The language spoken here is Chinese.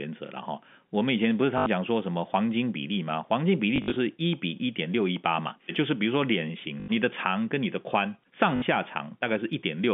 原则了哈。我们以前不是常讲说什么黄金比例吗？黄金比例就是一比一点六一八嘛，就是比如说脸型，你的长跟你的宽，上下长大概是一点六